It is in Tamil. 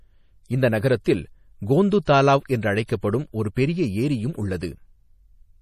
இந்த நகரத்தில் கோந்து தாலாவ் என்று அழைக்கப்படும் ஒரு பெரிய ஏரியும் உள்ளது.